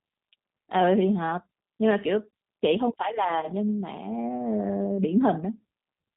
ờ thì hợp nhưng mà kiểu chị không phải là nhân mã ờ, điển hình đó